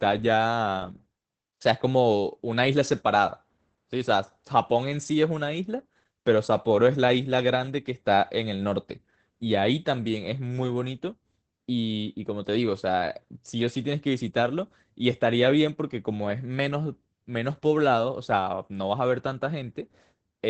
ya, o sea, es como una isla separada. ¿sí? O sea, Japón en sí es una isla, pero Sapporo es la isla grande que está en el norte. Y ahí también es muy bonito. Y, y como te digo, o sea, sí o sí tienes que visitarlo. Y estaría bien porque como es menos, menos poblado, o sea, no vas a ver tanta gente.